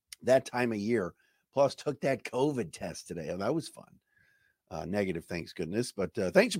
that time of year Plus, took that COVID test today. Oh, that was fun. Uh, negative, thanks goodness. But uh, thanks for